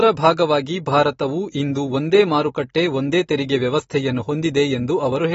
ಭಾಗವಾಗಿ ಭಾರತವು ಇಂದು ಒಂದೇ ಮಾರುಕಟ್ಟೆ ಒಂದೇ ತೆರಿಗೆ ವ್ಯವಸ್ಥೆಯನ್ನು ಹೊಂದಿದೆ ಎಂದು ಅವರು